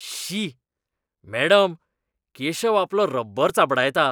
शीृ! Madam, Keshav आपलो rubber चाबडायता.